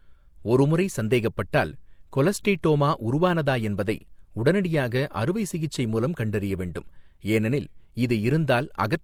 ஒருமுறை சந்தேகப்பட்டால், கொலஸ்டீடோமா உருவானதா என்பதை உடனடியாக அறுவை சிகிச்சை மூலம் கண்டறிய வேண்டும், ஏனெனில் இது இருந்தால்